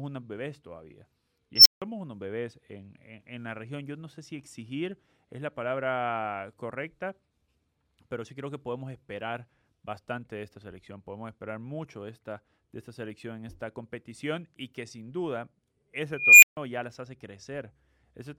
unos bebés todavía. Y somos unos bebés en, la región. Yo no sé si exigir es la palabra correcta, pero sí creo que podemos esperar bastante de esta selección, podemos esperar mucho de esta, de esta selección en esta competición y que sin duda ese ya las hace crecer, ese